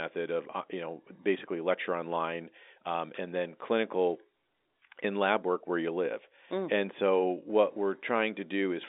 method of uh, you know basically lecture online um, and then clinical in lab work where you live. Mm. And so, what we're trying to do is